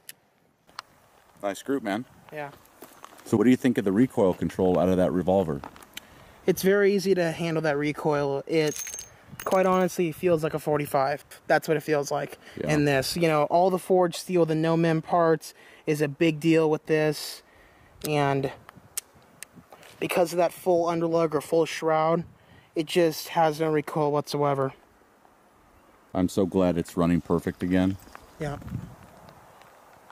Nice group, man. Yeah. So what do you think of the recoil control out of that revolver? It's very easy to handle that recoil. It quite honestly feels like a 45. That's what it feels like yeah. in this. You know, all the forged steel, the no MIM parts is a big deal with this. And because of that full underlug or full shroud, it just has no recoil whatsoever. I'm so glad it's running perfect again. Yeah.